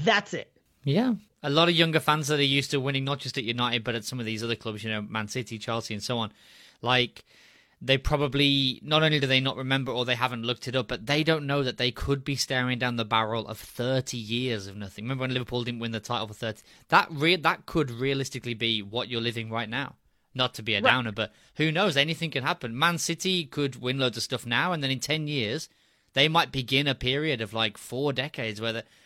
That's it. Yeah. A lot of younger fans that are used to winning, not just at United, but at some of these other clubs, you know, Man City, Chelsea, and so on. Like, they probably, not only do they not remember or they haven't looked it up, but they don't know that they could be staring down the barrel of 30 years of nothing. Remember when Liverpool didn't win the title for 30? That, re- that could realistically be what you're living right now. Not to be a right. downer, but who knows? Anything can happen. Man City could win loads of stuff now, and then in 10 years, they might begin a period of like four decades where the,